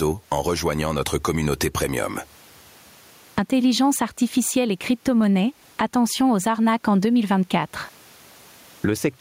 en rejoignant notre communauté premium. Intelligence artificielle et crypto-monnaie, attention aux arnaques en 2024. Le secteur